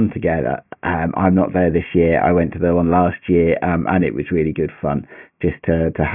together. Um, I'm not there this year. I went to the one last year, um, and it was really good fun just to to